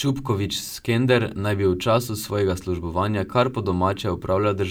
Čupkovič Skender naj bi v času svojega službovanja kar po domače upravljal